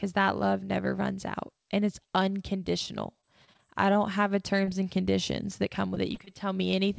because that love never runs out and it's unconditional. I don't have a terms and conditions that come with it. You could tell me anything